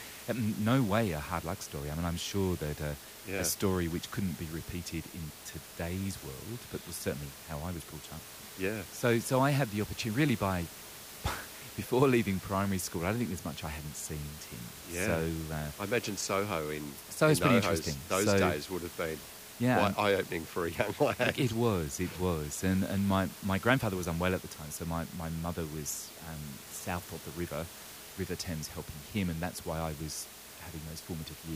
um, no way a hard luck story. I mean, I'm sure that uh, yeah. a story which couldn't be repeated in today's world, but was certainly how I was brought up. Yeah. So, so I had the opportunity really by before leaving primary school, I don't think there's much I hadn't seen, Tim. Yeah. So uh, I imagine Soho in, Soho's in pretty those, interesting. Those so, days would have been yeah, eye opening for a young lad. It was, it was, and and my my grandfather was unwell at the time, so my my mother was um, south of the river, River Thames, helping him, and that's why I was having those formative